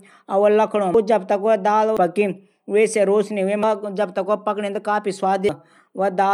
काफी